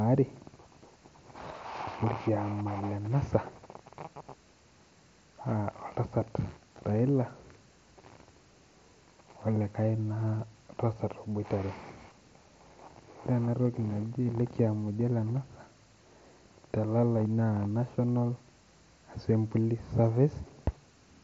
waaree lookiama le NASA oltasat raila olikae naa tasat oboitare ore elekiama oji ole NASA te lalai naa national assembly service